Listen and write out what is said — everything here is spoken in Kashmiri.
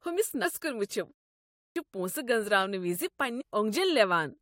ہُمِس نفرس كُن وٕچھِو۔ چھ پونٛسہٕ گنزراونہٕ وز پنٕنہِ اوٚنٛگجن لیوان۔